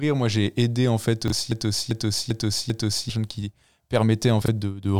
Moi, j'ai aidé en fait aussi, Conservation qui permettait en fait de,